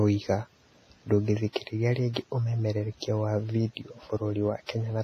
marauga "ndũngĩthikĩria rĩngĩ ũmemerekia wa video, bũrũri wa Kenya na